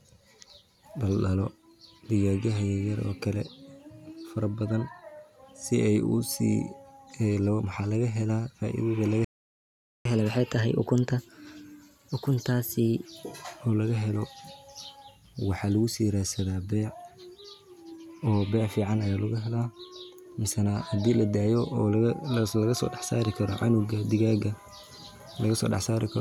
daldalo kuwa yaryar oo fara badan waxaa laga helaa ukunta oo laga helo waxa lagu radsadaa beec mise hadii ladaaya cunug laga soo dex saari